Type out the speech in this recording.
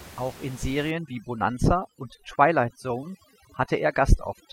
Auch in Serien wie "Bonanza" und "Twilight Zone" hatte er Gastauftritte.